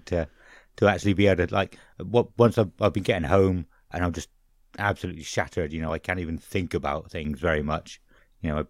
to to actually be able to like what once I've, I've been getting home and I'm just absolutely shattered. You know, I can't even think about things very much. You know, my